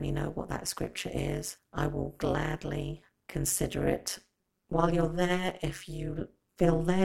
me know what that scripture is. I will gladly consider it. While you're there, if you feel led